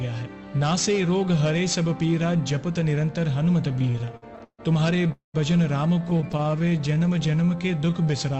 गया है ना से रोग हरे सब पीरा जपत निरंतर हनुमत बीरा तुम्हारे भजन राम को पावे जन्म जन्म के दुख बिसरावे